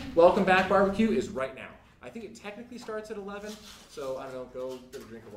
welcome back barbecue, is right now. I think it technically starts at 11, so I don't know, go get a drink of